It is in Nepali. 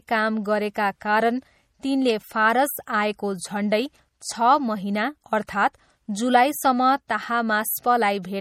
काम गरेका कारण तिनले फारस आएको झन्डै छ महिना, अर्थात् जुलाईसम्म ताहमास्पलाई